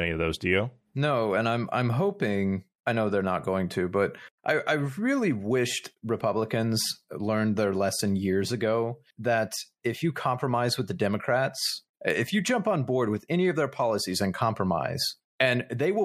any of those, do you? No, and I'm I'm hoping I know they're not going to, but I, I really wished Republicans learned their lesson years ago that if you compromise with the Democrats, if you jump on board with any of their policies and compromise, and they will